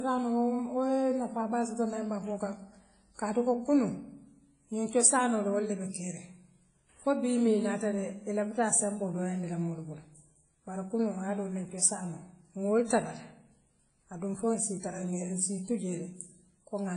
cossaanoo woo yee nafaa baa soto na ňiŋ bankoo kono kaatu foo kunuŋ ňiŋ cossaanoo wool le be keeriŋ foo bii min naatalee ilafta a semboo dooyandi moole kono bare kunuŋ haadoo niŋ cossaanoo wool nte le aduŋ foo issi tara ňiŋ n'issi tujee ko ŋaa